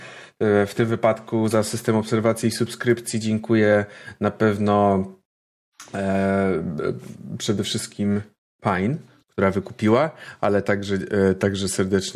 E, w tym wypadku za system obserwacji i subskrypcji dziękuję na pewno e, przede wszystkim Pine która wykupiła, ale także, e, także serdecznie